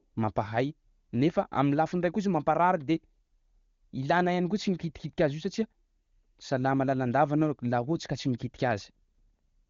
mampahay befa am'lafiny ray koa izy mampaharary de ilana ihany koa tsy mikitikitika azy io satsia salama lalandava anao laha ohatsy ka tsy mikitiky azy.